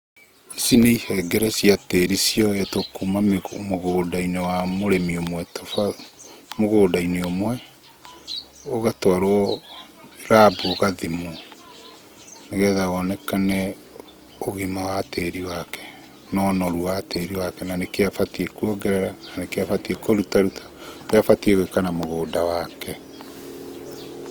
Ici nĩ ihengere cia tĩri cioetwo kuma mũgũnda-inĩ wa mũrĩmi ũmwe mũgũnda-inĩ ũmwe, ũgatwarũo rabu ũgathimwo, nĩgetha wonekane ũgima wa tĩri wake, na ũnoru wa tĩri wake, na nĩkĩ abatiĩ kuongerera na nĩkĩ abatiĩ kũrutaruta, ũrĩa abatiĩ gwĩka na mũgũnda wake.